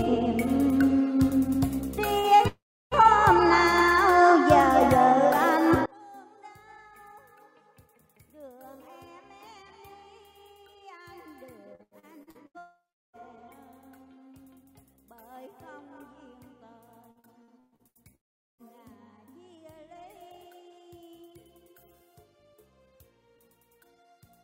không duyên